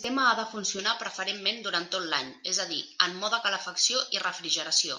sistema ha de funcionar preferentment durant tot l'any, és a dir, en mode calefacció i refrigeració.